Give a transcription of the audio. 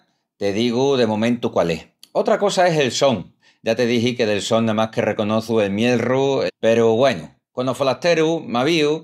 te digu de momentu quál es. Otra cosa es el son. Ya te dixi que del son namás que reconoçu el mielru, el Peru, güenu, conos folasterus m'avíu